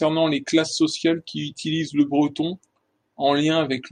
les classes sociales qui utilisent le breton (en lien avec le